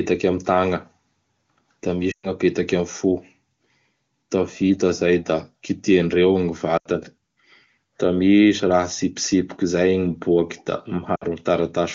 apetaky amin'gny tagna da misy apetaky amin'gn fo; da vita izay da kitiandreo gny vatany; da misy raha tsipitsipiky izay miboaky; da miharo gny taratasy